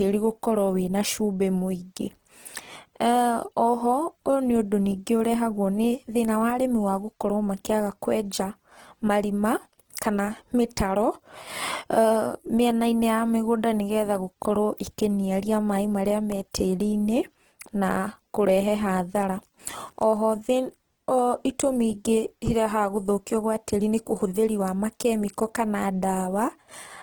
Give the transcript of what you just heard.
tĩĩri gũkorwo wĩna cumbĩ mũingĩ, oho ũũ nĩ ũndũ ningĩ ũrehagwo nĩ thĩna wa arĩmi wa gũkorwo makĩaga kwenja marima kana mĩtaro mĩena-inĩ ya mũgũnda nĩgetha gũkorwo ikĩniaria maĩ marĩa me tĩĩri-inĩ, na kũrehe hathara, oho itũmi ingĩ irehaga gũthũkia gwa tĩĩri nĩ ũhũthĩri wa makemiko kana ndawa